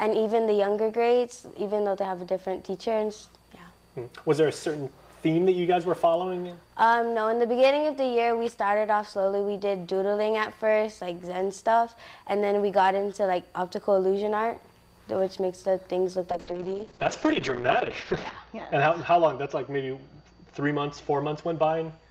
and even the younger grades, even though they have a different teacher. And yeah. Hmm. Was there a certain theme that you guys were following? Um, no, in the beginning of the year, we started off slowly. We did doodling at first, like Zen stuff, and then we got into like optical illusion art which makes the things look like 3D. That's pretty dramatic. Yeah. yes. And how, how long? That's like maybe three months, four months went by.